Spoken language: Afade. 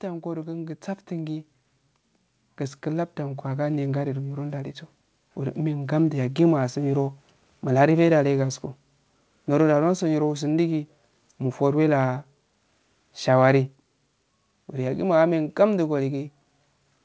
gorogi ufsaftungi guftu laftu agol niro ndalugo umhero ngamdda yagumma ahsun niro milharu faidda layi gaskko niro ndaigo niro gundogi mufowela shawari wuye yaguma ahme ngamddu go digeh,